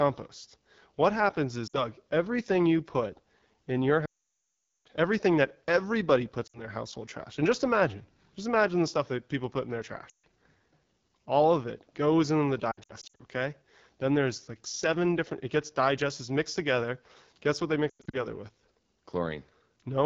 compost. What happens is, Doug, everything you put in your everything that everybody puts their household trash. And just imagine, just imagine the stuff that people put in their trash. All of it goes in the digester, okay? Then there's like seven different, it gets digested, mixed together. Guess what they mix it together with? Chlorine. No,